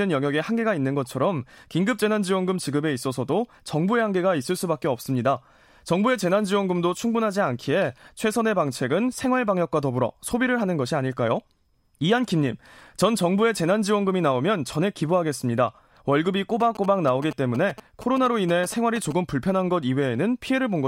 영역에 한계가 있는 것처럼 긴급재난지원금 지급에 있어서도 정부의 한계가 있을 수밖에 없습니다. 정부의 재난지원금도 충분하지 않기에 최선의 방책은 생활방역과 더불어 소비를 하는 것이 아닐까요? 이한킴님, 전 정부의 재난지원금이 나오면 전액 기부하겠습니다. 월급이 꼬박꼬박 나오기 때문에 코로나로 인해 생활이 조금 불편한 것 이외에는 피해를 본